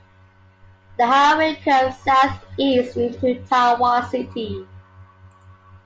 The highway curves southeast into Tawas City.